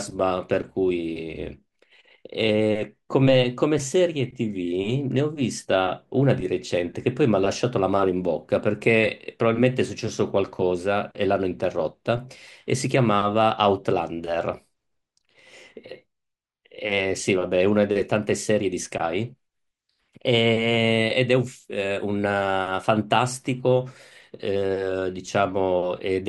per cui eh, come, come serie TV ne ho vista una di recente che poi mi ha lasciato la mano in bocca perché probabilmente è successo qualcosa e l'hanno interrotta e si chiamava Outlander. Eh, eh, sì, vabbè, è una delle tante serie di Sky e- ed è un, f- eh, un, eh, fantastico, eh, diciamo, ed